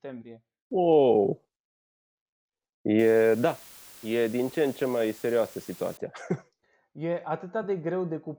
septembrie. Wow! E, da, e din ce în ce mai serioasă situația. E atât de greu de